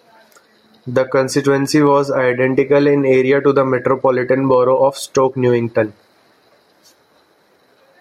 The constituency was identical in area to the Metropolitan Borough of Stoke Newington.